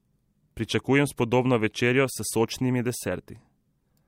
Pričakujem spodobno večerjo s sočnimi deserti.